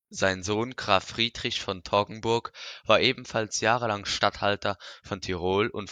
Sein Sohn Graf Friedrich von Toggenburg war ebenfalls jahrelang Statthalter von Tirol und